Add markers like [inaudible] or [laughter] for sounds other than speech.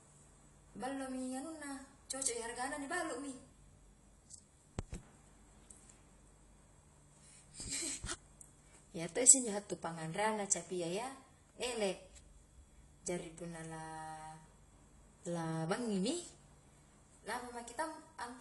ballomi anunna cocok i hargana ni balumi, [laughs] iya to isse injo hattu pangangreangnna capia iyya, ele jari punna la-la bangi mi lampa maki tam-antambangi